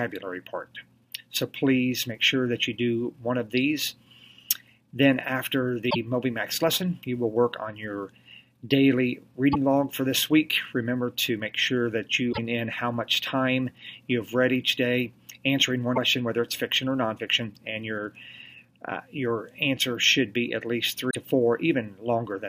vocabulary part. So please make sure that you do one of these. Then after the MobyMax lesson, you will work on your daily reading log for this week. Remember to make sure that you filling in how much time you have read each day, answering one question, whether it's fiction or nonfiction, and your uh, your answer should be at least three to four, even longer than